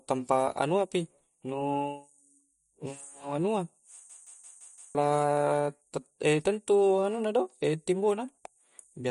tempa-tempat anu'api nu' anu'a tala' tentu' anunna do' e' timbo'na